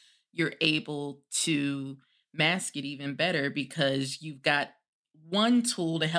you're able to mask it even better because you've got one tool to